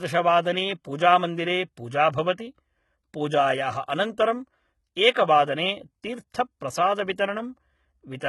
पूजा मन्दिरे पूजा भवति पूजायाः अनन्तरम् एकवादने तीर्थप्रसादवितरणम्,